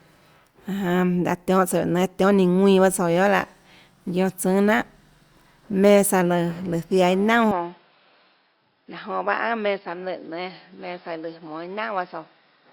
tsouã guiohà lahâ guionã tsùâ jnanhà mesa lùã lùã ziaã iâ naunà jonãlaã jonã pahâ aùà mesa mønâ lùã guióå nénâ esa lùã jmonå iâ naunà bahâ tsauãninâ